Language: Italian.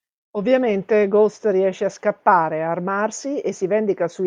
Ovviamente Ghost riesce a scappare, armarsi e si vendica sui